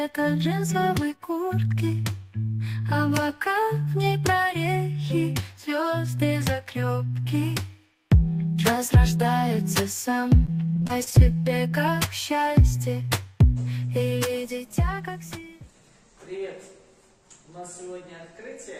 Цвета джинсовой куртки Облака в ней прорехи Звезды закрепки Джаз рождается сам по себе как счастье Или дитя как си Привет! У нас сегодня открытие